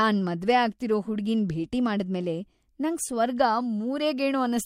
ನಾನ್ ಮದ್ವೆ ಆಗ್ತಿರೋ ಹುಡ್ಗಿನ್ ಭೇಟಿ ಮಾಡಾದ್ಮೇಲೆ ನಂಗ್‌ ಸ್ವರ್ಗ ಮೂರೇ ಗೇಣು